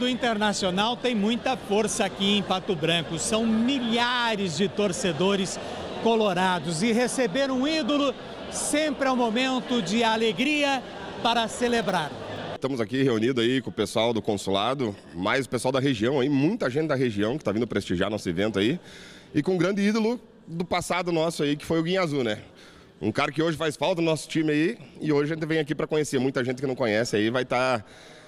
do Internacional tem muita força aqui em Pato Branco. São milhares de torcedores colorados e receber um ídolo Sempre é um momento de alegria para celebrar. Estamos aqui reunidos aí com o pessoal do consulado, mais o pessoal da região aí, muita gente da região que está vindo prestigiar nosso evento aí, e com um grande ídolo do passado nosso aí, que foi o Guinha Azul, né? Um cara que hoje faz falta no nosso time aí, e hoje a gente vem aqui para conhecer muita gente que não conhece aí, vai estar... Tá